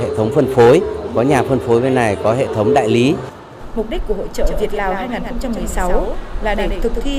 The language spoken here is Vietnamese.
hệ thống phân phối có nhà phân phối bên này có hệ thống đại lý mục đích của hội trợ Việt Lào 2016 là để thực thi